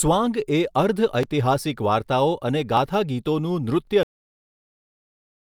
સ્વાંગ એ અર્ધ ઐતિહાસિક વાર્તાઓ અને ગાથાગીતોનું નૃત્ય